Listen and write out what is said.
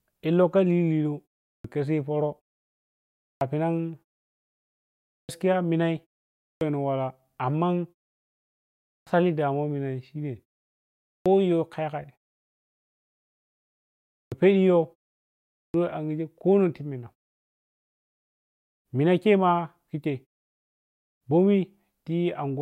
illoh kha liluh khesi kha pərə kafin nan gaskiya minai wenoh walah amman asali damuwan minai shine kho yoh kha yagai ma peri yoh, yoh angigen kho am ti minan, munah khema, khi khei bomi ti